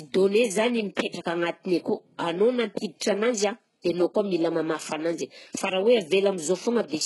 données zany mipetraka agnatiny akao, anao nampiditra ananzy a, dia anao koa mila mamafa ananzy, fa raha hoe avela am'zao foagna dia